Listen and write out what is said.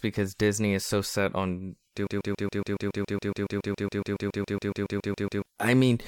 because Disney is so set on doing I mean,